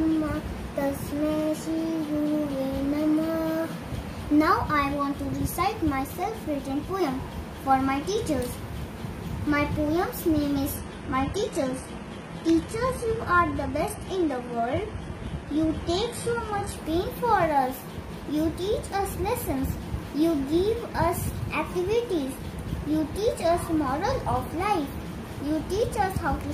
ब्रह्म तस्मै Now I want to recite my self-written poem for my teachers. My poem's name is My Teachers. Teachers, you are the best in the world. You take so much pain for us. You teach us lessons. You give us activities. You teach us moral of life. You teach us how to